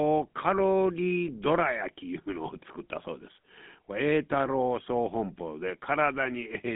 ーカロリーどら焼きいうのを作ったそうです。栄太郎総本舗で体に栄